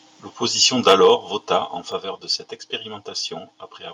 L’opposition d’alors vota en faveur de cette expérimentation après